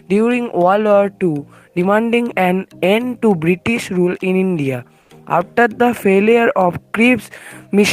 during World War II, demanding an end to British rule in India. After the failure of Cripps